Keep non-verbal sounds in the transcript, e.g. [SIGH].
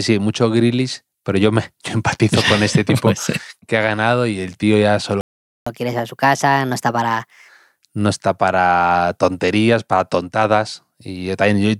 sí, mucho grillis, pero yo me [LAUGHS] empatizo con este [LAUGHS] tipo que ha ganado y el tío ya solo quiere ir a su casa, no está para no está para tonterías, para tontadas. Y yo también,